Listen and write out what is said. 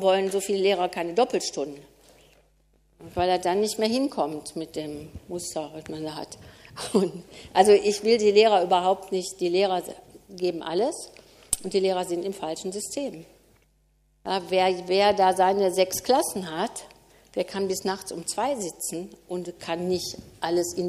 wollen so viele Lehrer keine Doppelstunden? Weil er dann nicht mehr hinkommt mit dem Muster, was man da hat. Und also ich will die Lehrer überhaupt nicht, die Lehrer geben alles und die Lehrer sind im falschen System. Ja, wer, wer da seine sechs Klassen hat, der kann bis nachts um zwei sitzen und kann nicht alles